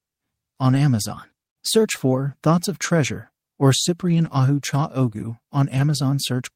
on Amazon. Search for Thoughts of Treasure or Cyprian Ahucha Ogu on Amazon search